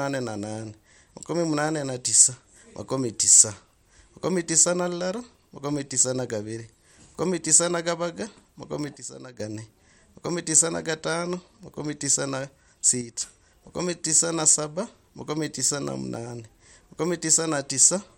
munane na munane, makumi munane na tisa, makumi tisa, makumi tisa na lilala, makumi tisa na gaviri, makumi tisa na gavaga, makumi tisa na ganne, makumi tisa na katano, makumi tisa na sita, makumi tisa na saba, makumi tisa na munane, makumi tisa na tisa,